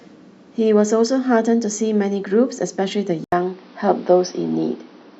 he was also heartened to see many groups especially the young help those in need